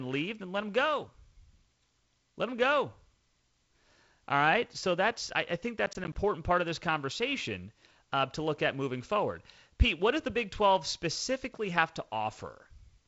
leave, then let them go. Let them go. All right. So that's I, I think that's an important part of this conversation uh, to look at moving forward. Pete, what does the Big 12 specifically have to offer?